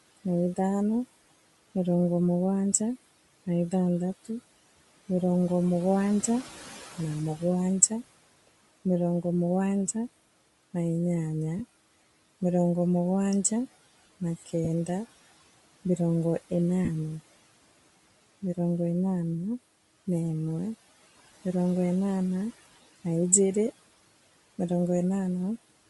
na ithano, mirongo mugwanja na ithanthatu, mirongo mugwanja na mugwanja, mirongo mugwanja na inyanya, mirongo mugwanja na kenda, mirongo inana. mirongo inana neemwe, mirongo inana na ijiri, mirongo inana